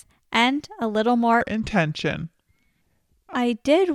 and a little more intention. I did